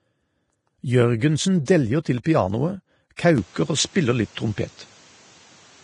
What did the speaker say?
Jørgensen deljer til pianoet, kauker og spiller litt trompet.